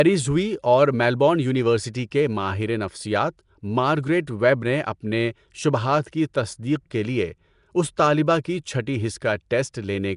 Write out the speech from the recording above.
peers Howie اور Melbourne university کے ماہر نفسیات مارگریٹ ویب نے اپنے شبہات کی تصدیق کے لیے اس طالبہ کی چهٹی حس کا ٹیسٹ لینے